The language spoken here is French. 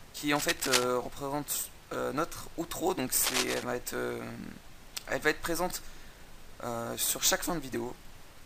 qui en fait euh, représente euh, notre outro, donc c'est elle va être elle va être présente sur chaque fin de vidéo.